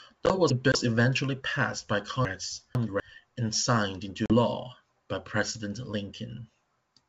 The bill was eventually passed by Congress and signed into law by President Lincoln.